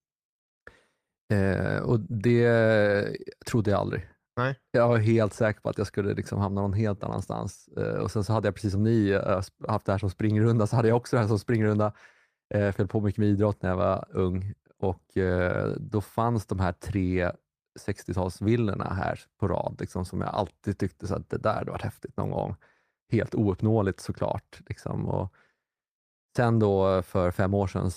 Eh, och det trodde jag aldrig. Nej. Jag var helt säker på att jag skulle liksom hamna någon helt annanstans. Eh, och sen så hade jag, precis som ni, eh, haft det här som springrunda, så hade jag också det här som springrunda. Eh, jag föll på mycket med idrott när jag var ung och då fanns de här tre 60-talsvillorna här på rad, liksom, som jag alltid tyckte så att det där hade varit häftigt någon gång. Helt ouppnåeligt såklart. Liksom, och Sen då för fem år sedan